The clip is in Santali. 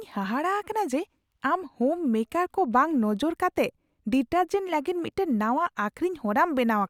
ᱦᱟᱦᱟᱲᱟᱜ ᱟᱠᱟᱱᱟ ᱡᱮ ᱟᱢ ᱦᱳᱢ ᱢᱮᱠᱟᱨ ᱠᱚ ᱵᱟᱝ ᱱᱚᱡᱚᱨ ᱠᱟᱛᱮᱜ ᱰᱤᱴᱟᱨᱡᱮᱱᱴ ᱞᱟᱹᱜᱤᱫ ᱢᱤᱫᱴᱟᱝ ᱱᱟᱶᱟ ᱟᱹᱠᱷᱨᱤᱧ ᱦᱚᱨᱟᱢ ᱵᱮᱱᱟᱣ